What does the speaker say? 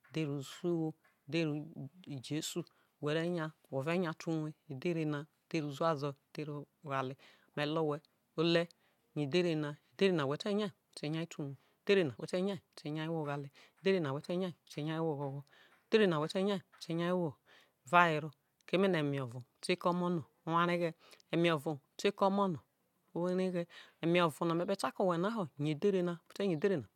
edhere usiwo ijesu we̠re̠ nya whe̠ re̠ nya te uwo, edhere oghale, me̠ e̠ owhe̠ edhere na whe̠ te nyai whe̠ te nyai whe re nyai te uwa edhere na whe te nyai whe̠ re̠ wo ughale edhere na whe̠te̠ nyai whe re ja ye who ogho̠gho̠, edhere na whe te nyai where̠ ja ye wo erawero, kemu ma e̠me o̠vo ote̠ ke̠ o̠mo̠ no owo areghe̠ e̠me̠ o̠vo te ke o̠mo̠ no̠ owo eneghe̠ e̠me o̠vo me̠ be fa ke̠ owhe na ho̠ nya edhere na, whe ta nya edhere na